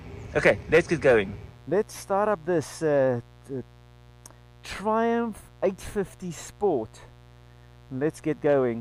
okay let's get going let's start up this uh, Triumph 850 Sport let's get going.